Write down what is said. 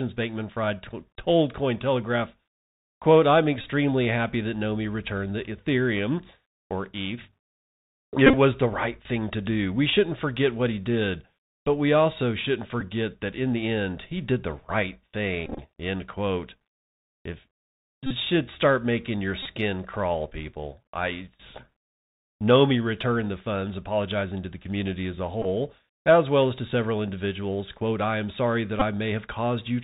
Bankman Fried t- told Cointelegraph, quote, I'm extremely happy that Nomi returned the Ethereum, or ETH. It was the right thing to do. We shouldn't forget what he did, but we also shouldn't forget that in the end, he did the right thing, end quote. If this should start making your skin crawl, people. I Nomi returned the funds, apologizing to the community as a whole, as well as to several individuals. Quote, I am sorry that I may have caused you